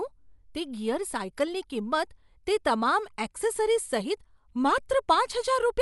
તે ગિયર સાયકલની કિંમત તે તમામ એક્સેસરીઝ સહિત માત્ર પાંચ હજાર રૂપિયા